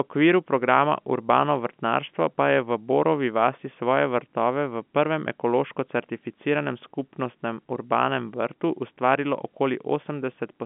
okviru programa Urbano vrtnarstvo pa je v Borovi vasi svoje vrtove v prvem ekološko certificiranem skupnostnem urbanem vrtu ustvarilo okoli osemdeset